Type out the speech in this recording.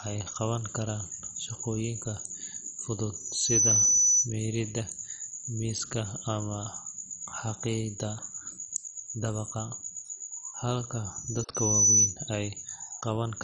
qaban karaan shaqooyinka fudud sida mayrida miiska ama xaaqidda dabaqa, halka dadka waaweyn ay qaban